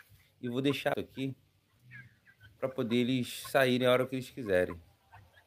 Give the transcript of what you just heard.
E vou deixar aqui para poder eles saírem a hora que eles quiserem.